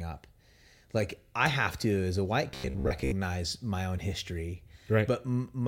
up. Like I have to, as a white kid, recognize my own history. Right. But my,